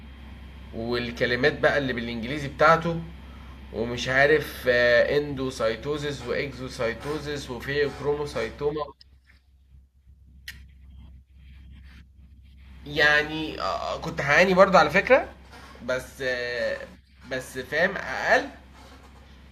والكلمات بقى اللي بالانجليزي بتاعته ومش عارف آه، اندوسايتوزيس واكزوسايتوزيس وفيوكروموسايتوما يعني آه، آه، كنت هعاني برضه على فكرة بس آه، بس فاهم اقل